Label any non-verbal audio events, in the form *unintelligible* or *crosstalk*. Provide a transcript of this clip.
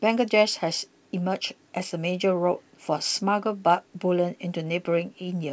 Bangladesh has emerged as a major route for smuggled *unintelligible* bullion into neighbouring India